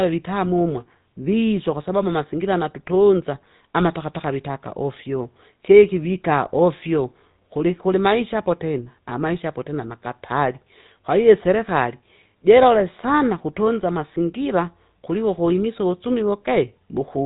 ava vitamumwa, visya kwasababu kwasababu amasingira natutunza, amatakataka vitaka ofyo, keki vika ofyo, kuli- kulimaisha apo tena? amaisha apo tena nakapali, kwahiyo iserekali jirole sana kutunza amasingira, kuliko ukuhimisa uvusumi wukeli wukule.